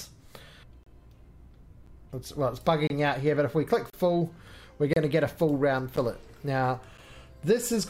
it's, well it's bugging out here but if we click full we're going to get a full round fillet now this has